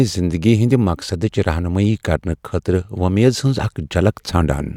زندگی ہنٛد مقصدٕچ رہنمٲیی کرنہٕ خٲطرٕ وۄمیز ہٕنٛز اکھ جھلک ژھانٛڈان۔